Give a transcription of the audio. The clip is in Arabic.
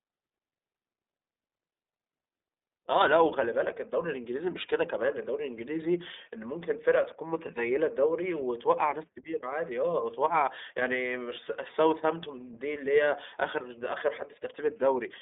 اه لا وخلي بالك الدوري الانجليزي مش كده كمان الدوري الانجليزي ان ممكن فرقه تكون متذيله الدوري وتوقع ناس كبيره عادي اه وتوقع يعني مش ساوثهامبتون دي اللي هي اخر اخر حد في ترتيب الدوري